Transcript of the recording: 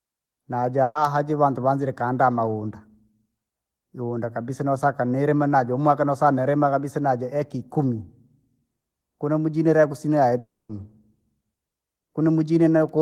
na jahaa haha jevee vantu vaanine kuandaaa mayumnda, iyunda kabisa nosaka niirima najaa umwaka noosaka nirime kabisa najaa eka ikumi. Kunu mujinire kusira kumi, kunu mujini ne